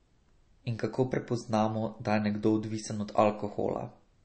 In kako prepoznamo, da je nekdo odvisen od alkohola?